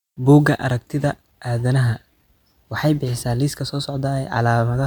Bugga aragtiyaha aanadanaha waxay bixisaa liiska soo socda ee calaamadaha